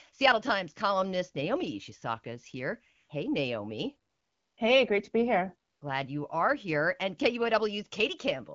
Seattle Times columnist Naomi Ishisaka is here. Hey, Naomi. Hey, great to be here. Glad you are here. And KUOW's Katie Campbell